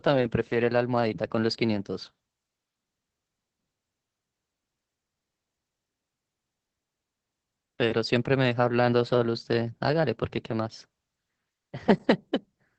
también prefiere la almohadita con los quinientos pero siempre me deja hablando solo usted. Hágale, porque qué más.